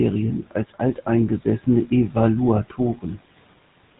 Kriterien als alteingesessene Evaluatoren.